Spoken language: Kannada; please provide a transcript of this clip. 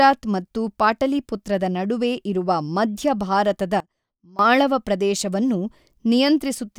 ಗುಜರಾತ್ ಮತ್ತು ಪಾಟಲಿಪುತ್ರದ ನಡುವೆ ಇರುವ ಮಧ್ಯ ಭಾರತದ ಮಾಳವ ಪ್ರದೇಶವನ್ನು ನಿಯಂತ್ರಿಸುತ್ತಿದ್ದನು